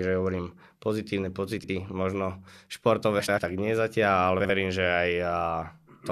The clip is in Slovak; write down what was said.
hovorím, pozitívne pocity, možno športové až tak nie zatiaľ, ale verím, že aj to